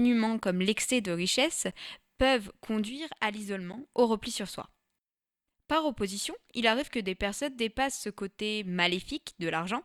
dénuement comme l'excès de richesse peuvent conduire à l'isolement, au repli sur soi. Par opposition, il arrive que des personnes dépassent ce côté maléfique de l'argent,